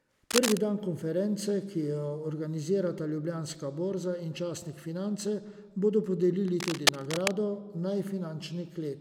Prvi dan konference, ki jo organizirata Ljubljanska borza in časnik Finance, bodo podelili tudi nagrado Najfinančnik